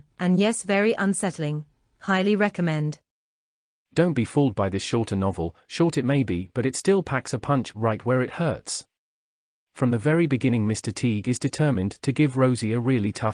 and yes, very unsettling. Highly recommend. Don't be fooled by this shorter novel, short it may be, but it still packs a punch right where it hurts. From the very beginning, Mr. Teague is determined to give Rosie a really tough